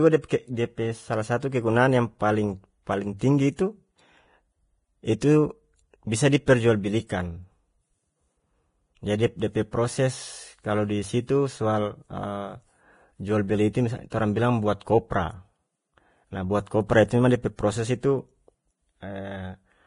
juga dia dia pe salah satu kegunaan yang paling-paling tinggi itu-itu bisa diperjualbelikan yah dia-dia pe proses kalu di situ soal jual beli itu misal torang bilang buat kopra nah buat kopra itu memang dia pe proses itu